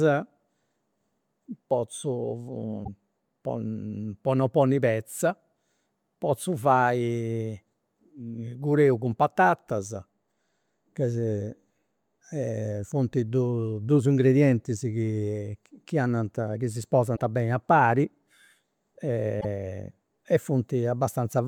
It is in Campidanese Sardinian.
potzu po no ponni petza, potzu fai gureu cun patatas, funt dus ingredientis chi andant chi si sposant beni a pari e funt abbastanza